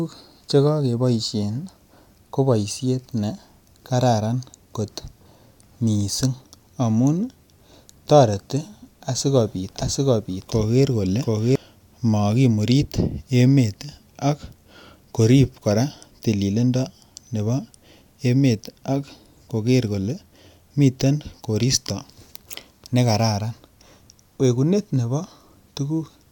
che kakepaishen ko poishet ne kararan kot missing amun tareti asikopit koker kole makimurit emet ako korip tililindo nepo emet ako ker kolen miten koristo ne kararan. Wekunet nepo tuguuk